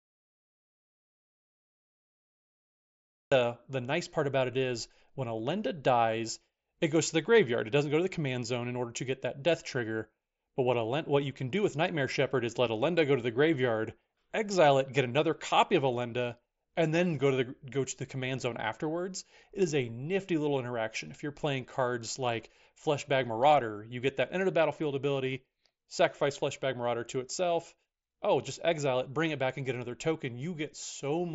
a the nice part about it is when a dies, it goes to the graveyard. It doesn't go to the command zone in order to get that Death trigger. But what, Elenda, what you can do with Nightmare Shepherd is let a go to the graveyard, exile it, get another copy of a and then go to the go to the command zone afterwards it is a nifty little interaction if you're playing cards like fleshbag marauder you get that enter the battlefield ability sacrifice fleshbag marauder to itself oh just exile it bring it back and get another token you get so